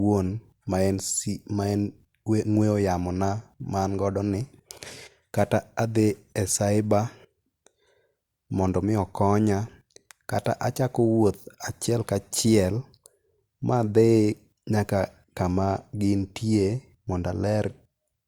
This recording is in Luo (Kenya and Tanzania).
owuon maen sim maen ong'ue yamona ma an godoni kata adhi e cybre mondo mi okonya. Kata achako wuoth achiel ka achiel ma adhi nyaka kama gintie mondo aler